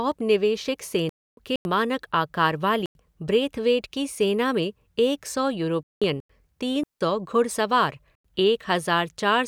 औपनिवेशिक सेनाओं मानक आकार वाली ब्रेथवेट की सेना में एक सौ यूरोपीयन, तीन सौ घुड़सवार, एक हज़ार चार